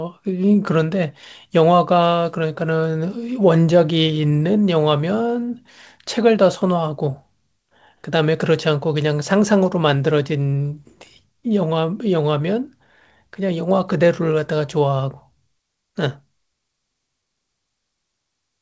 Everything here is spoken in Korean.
이- 그런데 영화가, 그러니까는 원작이 있는 영화면 책을 더 선호하고, 그 다음에 그렇지 않고 그냥 상상으로 만들어진 영화, 영화면 그냥 영화 그대로를 갖다가 좋아하고, 응.